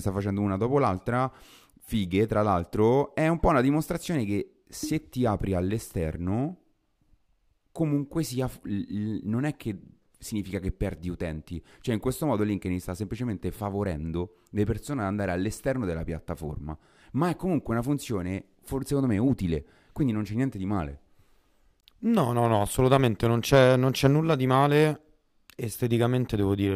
sta facendo una dopo l'altra, fighe tra l'altro, è un po' una dimostrazione che se ti apri all'esterno, comunque sia, non è che significa che perdi utenti. Cioè, in questo modo LinkedIn sta semplicemente favorendo le persone ad andare all'esterno della piattaforma. Ma è comunque una funzione for- secondo me utile, quindi non c'è niente di male. No, no, no, assolutamente non c'è, non c'è nulla di male. Esteticamente devo dire